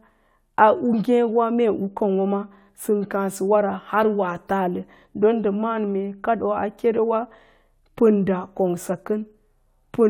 a u nge k'wa ma meen u kwang'wa don ndən káá sə wara har awo a taalə, don ndə ma'án mee kaɗoo a kerewa pənda kongsa kən,